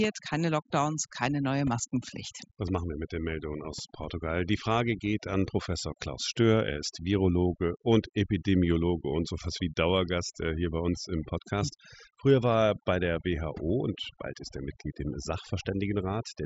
keine Lockdowns, keine neue Maskenpflicht. Was machen wir mit den Meldungen aus Portugal? Die Frage geht an Professor Klaus Stör. Er ist Virologe und Epidemiologe und sowas wie Dauergast äh, hier bei uns im Podcast. Früher war er bei der WHO und bald ist er Mitglied im Sachverständigenrat, der